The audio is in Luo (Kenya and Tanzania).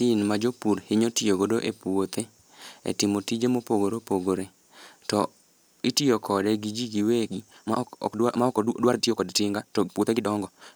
ma jopur hinyo tiyo godo e puothe e timo tije mopogore opogore to itiyo kode gi jii giwegi ma ok ok dwa ma ok odwar tiyo kod tinga to puothe gi dongo